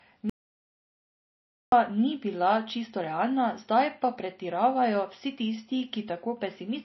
ni bila čisto realna, zdaj pa pretiravajo vsi tisti, ki tako pesimistično